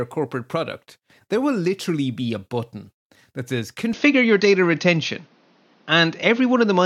corporate product," there will literally be a button that says "Configure your data retention," and every one of them I